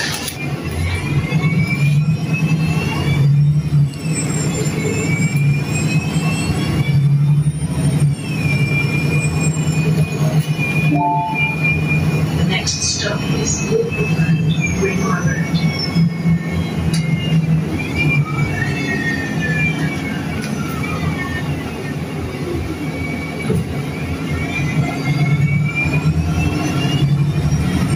The next stop is Woodford Road, Ring Road.